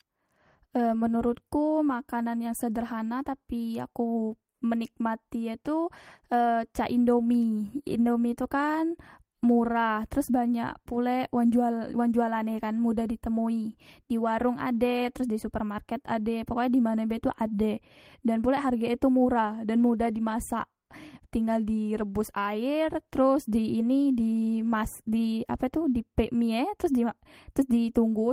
Eh menorotku makanan yang sederhana tapi aku menikmati e tu e cak indomie indomie tu kan murah terus banyak pulek wang jualane kan mudah di temui di warong ade teros di supermarket ade pokok e dimane be tu ade dan pulek hargek e tu murah dan mudah di masak tinggal di rebos aer teros di ini di mas di ape tu di pek mi e terus dik terus di tunggu